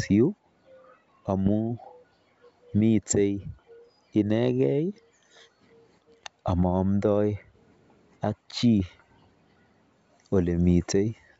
yuu amun miten inekei amoomdoi ak chii olemiten.